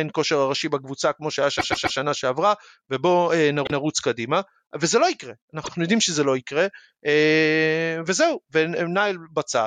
כושר הראשי בקבוצה כמו שהיה שנה שעברה, ובוא אה, נרוץ קדימה. וזה לא יקרה, אנחנו יודעים שזה לא יקרה, אה, וזהו, ונייל בצד,